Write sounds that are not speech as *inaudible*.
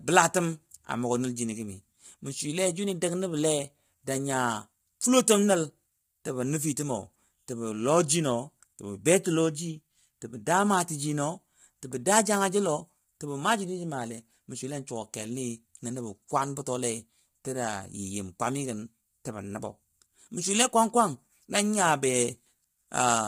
dəgnəbə janya FuLotəm nəL təbə LOji, təbə daa maaji Jino, təbə daa jange Jalo təbə maaji JuJɨ maale, miswLen suwa Kel nɨ nə nəbə kwaan buto Lei təbə kwaan buto Lei tədayɨ yɨm kwamɨgən təbə nəbo be. Mə SwiL *hesitation* kwang kwang, nan nya be. *hesitation*